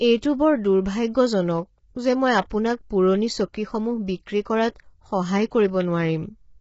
এইটো বৰ দুৰ্ভাগ্যজনক যে মই আপোনাক পুৰণি চকীসমূহ বিক্ৰী কৰাত সহায় কৰিব নোৱাৰিম।